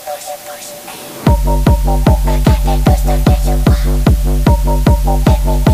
pusher, pusher, ayy. I got that good stuff that you want Let me be